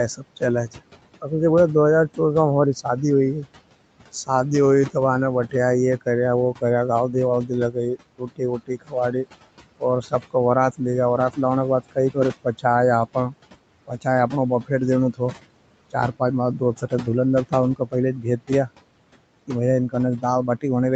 दी का।